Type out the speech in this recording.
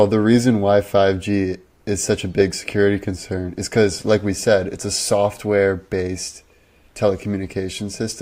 the reason why 5G is such a big security concern is cuz like we said, it's a software-based telecommunication system